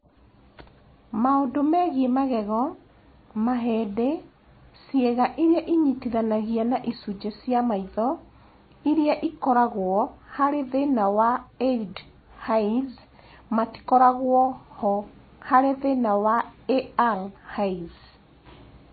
Maũndũ megiĩ magego, mahĩndĩ, ciĩga iria inyitithanagia na icunjĩ cia maitho irĩa ikoragwo harĩ thĩna wa AD HIES matikoragwo ho harĩ thĩna wa AR HIES